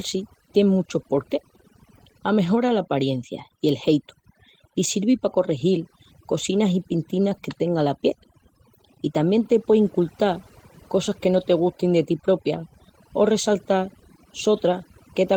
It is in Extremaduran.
tien muchus porqués. Amejora la aparencia i el jeitu i sirvi pa corregil cosinas i pintinas que tenga la piel. I tamién te puei incultal cosas que no te gustin de ti propia o resaltal sotras que